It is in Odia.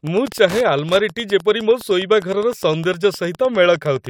ମୁଁ ଚାହେଁ ଆଲମାରୀଟି ଯେପରି ମୋ ଶୋଇବା ଘରର ସୌନ୍ଦର୍ଯ୍ୟ ସହିତ ମେଳ ଖାଉଥିବ।